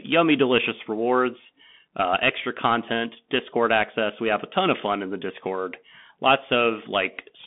yummy delicious rewards uh, extra content discord access we have a ton of fun in the discord lots of like